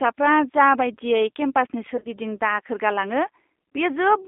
फरायसाफ्रा जा बायदियै केम्पासनि सोरगिदिं दाखोर गालाङो, बेयो जोबोद